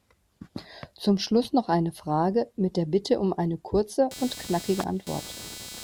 Zum Schluss noch eine Frage mit der Bitte um eine kurze und knackige Antwort.